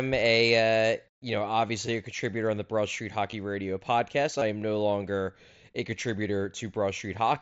a uh, you know obviously a contributor on the Broad Street Hockey Radio podcast, I am no longer a contributor to Broad Street Hockey.